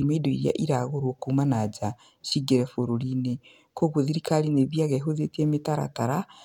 ma indo irĩa iragũrwo kuuma na nja cingĩre bũrũri-inĩ. Koguo thirikari nĩ ĩthiaga ĩhũthĩtie mĩtaratara,